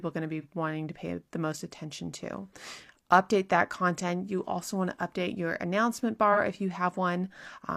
going to be wanting to pay the most attention to? Update that content. You also want to update your announcement bar if you have one.